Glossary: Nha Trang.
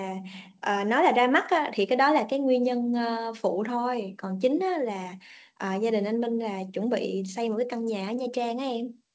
ờ, nói là ra mắt á, thì cái đó là cái nguyên nhân ờ, phụ thôi còn chính á, là ờ, gia đình anh Minh là chuẩn bị xây một cái căn nhà ở Nha Trang á em